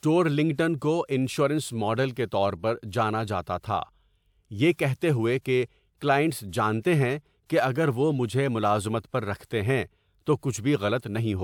ٹورلنگٹن کو 'insurance model' کے طور پر جانا جاتا تھا، یہ کہتے ہوئے کہ 'کلائنٹس جانتے ہیں کہ اگر وہ مجھے ملازمت پر رکھتے ہیں تو کچھ بھی غلط نہیں